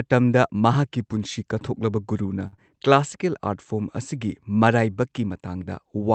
ꯀꯨꯇꯤꯌꯠꯇꯝꯗ ꯃꯍꯥꯛꯀꯤ ꯄꯨꯟꯁꯤ ꯀꯠꯊꯣꯛꯂꯕ ꯒꯨꯔꯨꯅ ꯀ꯭ꯂꯥꯁꯤꯀꯦꯜ ꯑꯥꯔ꯭ꯠ ꯐꯣꯔ꯭ꯝ ꯑꯁꯤꯒꯤ ꯃꯔꯥꯢꯕꯛꯀꯤ ꯃꯇꯥꯡꯗ